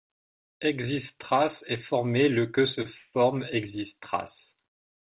Exist†trace est formé le que se forme exist†trace.